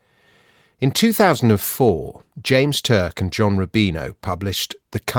In 2004, James Turk and John Rubino published The Coming